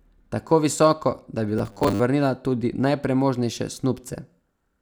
Tako visoko, da bi lahko odvrnila tudi najpremožnejše snubce.